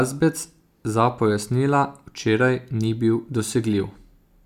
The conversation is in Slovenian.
Jazbec za pojasnila včeraj ni bil dosegljiv.